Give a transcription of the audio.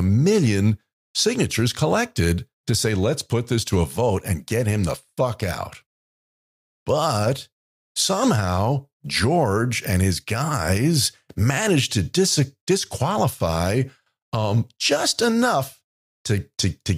million signatures collected to say, let's put this to a vote and get him the fuck out. But somehow George and his guys managed to dis- disqualify um, just enough to, to, to